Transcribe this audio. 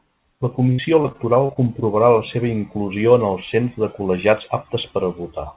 La Comissió electoral comprovarà la seua inclusió en el cens de col·legiats aptes per a votar.